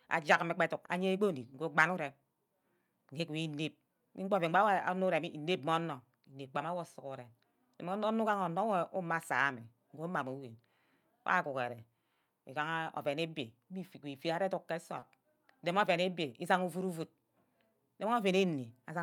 Ajack mme gba edunk, ayeme bor or nick nge gbangu urem ke eduk wi inep, wun gbe oven wor onor ureme unep mme onor mgba mme awor sughuren, onor- nor ugaha nne umah asame, ugumah mme owun agguhure igaha oven igbi ifu ari edunk ke nsort ndem oven igbi usangha ovud-ovud, ndem ovune uni asangha